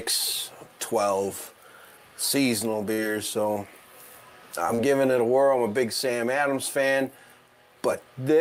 mix 12 seasonal beers, so I'm giving it a whirl. I'm a big Sam Adams fan, but